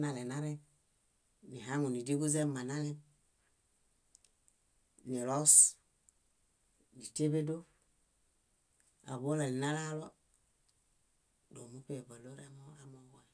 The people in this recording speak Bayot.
nihaŋu nídiḃuźemanalem, niloos, nítieḃedoṗ, áḃolali nalaalo dóo muṗe évalœramooġoem.